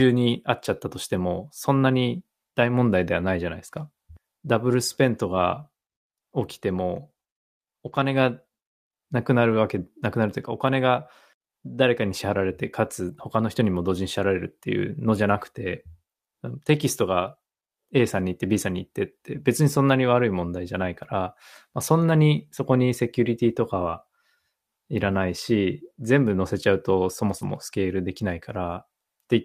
重にあっちゃったとしても、そんなに大問題ではないじゃないですか。ダブルスペントが起きても、お金がなくなるわけ、なくなるというか、お金が誰かに支払われて、かつ他の人にも同時に支払われるっていうのじゃなくて、テキストが A さんに行って B さんに行ってって別にそんなに悪い問題じゃないから、まあ、そんなにそこにセキュリティとかはいらないし全部載せちゃうとそもそもスケールできないからって言っ